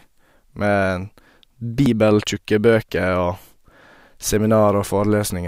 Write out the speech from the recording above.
Med bibeltjukke bøker og seminar og forelesninger.